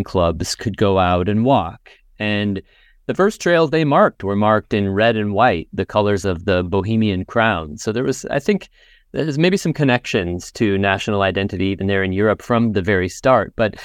clubs could go out and walk. And the first trails they marked were marked in red and white, the colors of the Bohemian crown. So there was, I think, there's maybe some connections to national identity even there in Europe from the very start. But